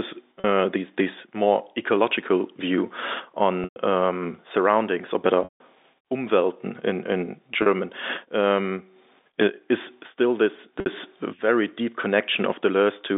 is uh, this more ecological view on um, surroundings or better umwelten in in german um, is still this this very deep connection of Deleuze